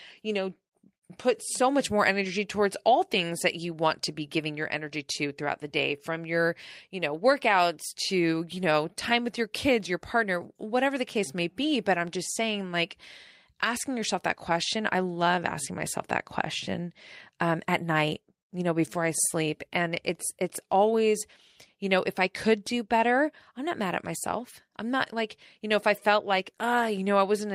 you know put so much more energy towards all things that you want to be giving your energy to throughout the day from your you know workouts to you know time with your kids your partner whatever the case may be but i'm just saying like asking yourself that question i love asking myself that question um, at night you know, before I sleep. And it's, it's always, you know, if I could do better, I'm not mad at myself. I'm not like, you know, if I felt like, ah, uh, you know, I wasn't